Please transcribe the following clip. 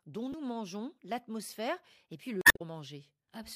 dont nous mangeons, l'atmosphère et puis le manger.